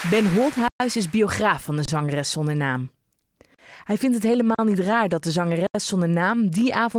Ben Holthuis is biograaf van de zangeres zonder naam. Hij vindt het helemaal niet raar dat de zangeres zonder naam die avond